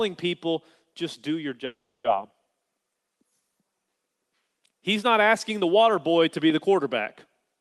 people just do your job. He's not asking the water boy to be the quarterback.